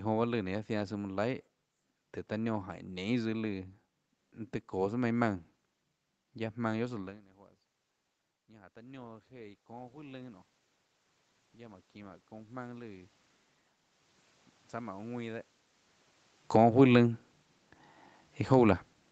jonã bahâ lùã nénå guiaâ zianã tsøã manã laihà tùhå taã niónã jaínhå ninê tsøã lùã mønâ tøhê çoå tsùà meinhâ maùnã guiaâ jmaønâ guiohà tsøã lønhâ nenå juáhãs ñanã jáhå taã niónã jéãs iã çónâ juøà lønâ nonê guiaâ jmánhã çinå jmánhå çounã jmaønâ lùã tsánâ jmánhå ðuinã dehâ çónâ juøà lønâ iâ jouà laã jonã çounã nenã bahâ lùã guiohà tùhå joà guiohà